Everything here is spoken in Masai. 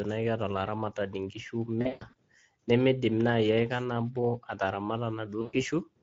naa keata laramatani inkishu emia nemeidim nai eka nabo ataramata enaduo kishu